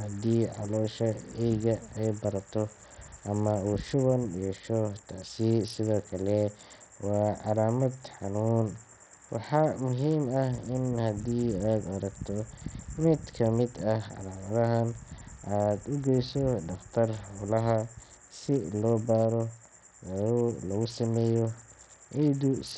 In calooshiisu bararto ama shuban uu yeesho Haddii aad aragto calaamad ka mid ah calaamadahan, waxaa muhiim ah in aad si dhaqso leh u geyso dhakhtar xoolaha si baaritaan iyo daaweyn loo sameeyo.